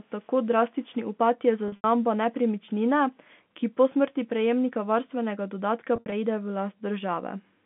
tako drastični upad je zaznamba nepremičnine, ki po smrti prejemnika varstvenega dodatka preide v last države.